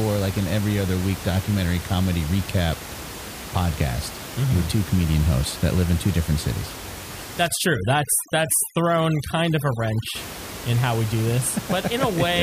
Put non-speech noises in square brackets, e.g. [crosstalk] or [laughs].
for like an every other week documentary comedy recap podcast mm-hmm. with two comedian hosts that live in two different cities. That's true. That's that's thrown kind of a wrench in how we do this, but in a [laughs] way